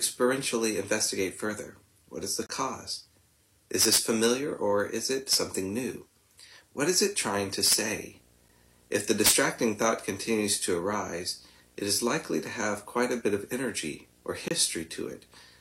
experientially investigate further. What is the cause? Is this familiar or is it something new? What is it trying to say? If the distracting thought continues to arise, it is likely to have quite a bit of energy or history to it,